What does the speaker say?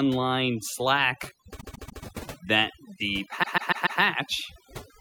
online Slack that the patch